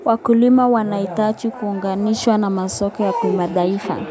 Wakulima wanahitaji kuunganishwa na masoko ya kimataifa.